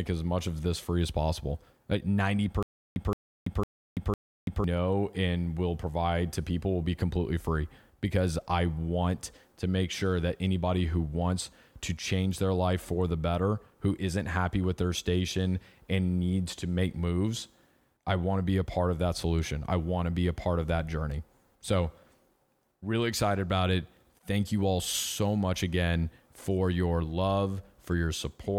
as much of this free as possible. 90% know and will provide to people will be completely free because I want to make sure that anybody who wants to change their life for the better, who isn't happy with their station and needs to make moves, I want to be a part of that solution. I want to be a part of that journey. So, really excited about it. Thank you all so much again for your love, for your support,